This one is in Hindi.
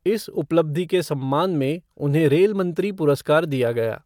इस उपलब्धि के सम्मान में उन्हें रेल मंत्री पुरस्कार दिया गया।